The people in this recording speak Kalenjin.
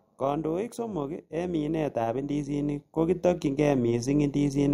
Kondoik somok en minetab indisinik ko kitokyige missing indisinik